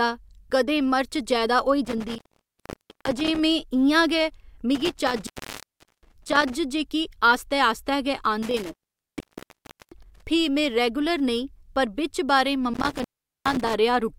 कदें मर्च जैदा होइ इयां गै चज्ज जेह्‌की आस्तै आस्तै गै आंदे फ्ही में रैगुलर नेई पर बिच्च बारें मम्मा रेहा